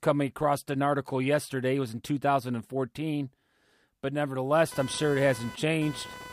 coming across an article yesterday, it was in 2014, but nevertheless, I'm sure it hasn't changed.